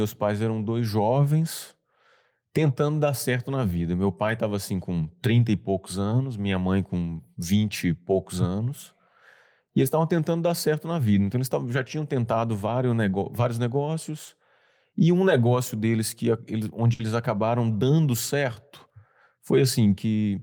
meus pais eram dois jovens tentando dar certo na vida. Meu pai estava assim com 30 e poucos anos, minha mãe com 20 e poucos anos. E eles estavam tentando dar certo na vida. Então eles tavam, já tinham tentado vários, nego vários negócios. E um negócio deles que eles, onde eles acabaram dando certo foi assim que